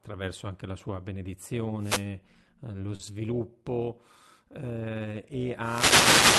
attraverso anche la sua benedizione, uh, lo sviluppo uh, e ha anche